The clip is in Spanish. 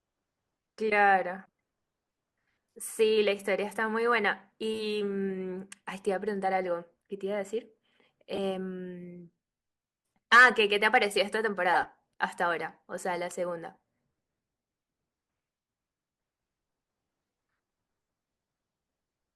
claro. Sí, la historia está muy buena. Y, mm, ay, te iba a preguntar algo. ¿Qué te iba a decir? Em, ah, que, ¿qué te ha parecido esta temporada hasta ahora? O sea, la segunda.